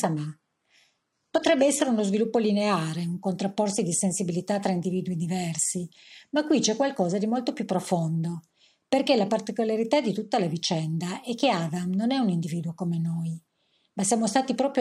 ma. Potrebbe essere uno sviluppo lineare, un contrapporsi di sensibilità tra individui diversi, ma qui c'è qualcosa di molto più profondo, perché la particolarità di tutta la vicenda è che Adam non è un individuo come noi, ma siamo stati proprio